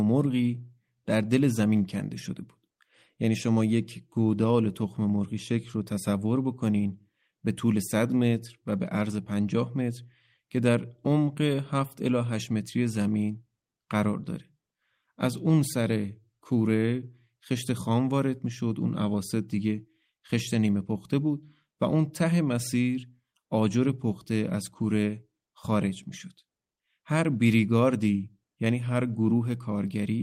مرغی در دل زمین کنده شده بود یعنی شما یک گودال تخم مرغی شکل رو تصور بکنین به طول 100 متر و به عرض 50 متر که در عمق 7 الی 8 متری زمین قرار داره از اون سر کوره خشت خام وارد میشد اون عواسط دیگه خشت نیمه پخته بود و اون ته مسیر آجر پخته از کوره خارج میشد هر بریگاردی یعنی هر گروه کارگری